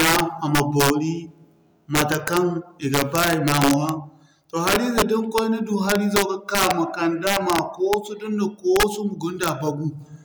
a ma boori matekaŋ i ga ba i ma ŋwa. Toh harize din koy ni du harizo ka'ka ma kanda ma koosu ma gunda bagu,